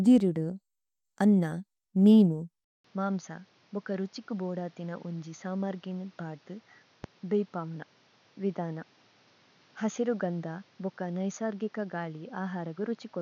ഭിദിരിദു, അന്ന, മീമു, മാമ്സഹരഗു ബുക രുഛികു ബോദദിന ഉന്ജി സമര്ഗിനു പദു ബേഇപവുന। വിദന। ഹസിരുഗന്ദ ബുക നൈസര്ഗിക ഗാലി അഹരഗു രുഛികോര്പുന।